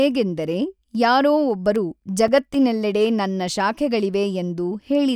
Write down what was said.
ಏಗೆಂದರೆ ಯಾರೋ ಒಬ್ಬರು ಜಗತ್ತಿನೆಲ್ಲೆಡೆ ನನ್ನ ಶಾಖೆಗಳಿವೆ ಎಂದು ಹೇಳಿದ